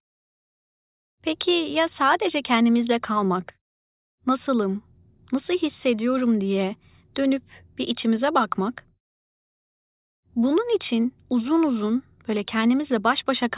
Peki ya sadece kendimizle kalmak? Nasılım? Nasıl hissediyorum diye dönüp bir içimize bakmak? Bunun için uzun uzun böyle kendimizle baş başa